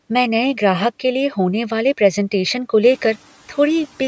मैं नए ग्राहक के लिए होने वाले प्रेजेन्टेशन को लेकर थोड़ी